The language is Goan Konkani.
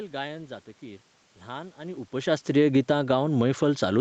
गायन जातकीर, ल्हान आनी उपशास्त्रीय गितां गावन मैफल चालूच